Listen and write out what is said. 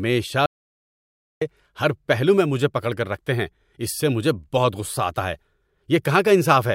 ہمیشہ ہر پہلو میں مجھے پکڑ کر رکھتے ہیں اس سے مجھے بہت غصہ آتا ہے۔ یہ کہاں کا انصاف ہے۔